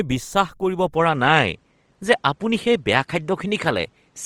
বিশ্বাস কৰিব পৰা নাই যে আপুনি সেই বেয়া খাদ্যখিনি খালে।